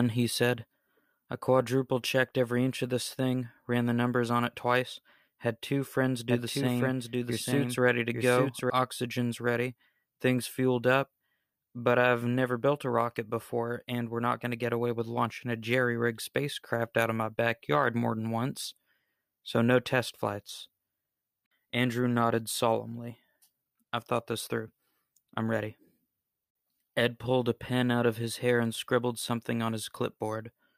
he said. I quadruple checked every inch of this thing, ran the numbers on it twice, had two friends do the same. Your suit's ready to go, oxygen's ready, things fueled up, but I've never built a rocket before, and we're not going to get away with launching a jerry rig spacecraft out of my backyard more than once, so no test flights. Andrew nodded solemnly. I've thought this through. I'm ready. Ed pulled a pen out of his hair and scribbled something on his clipboard.